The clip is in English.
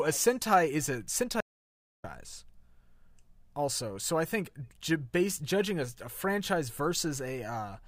a Sentai is a Sentai franchise. Also, so I think ju- base, judging a, a, franchise versus a, uh,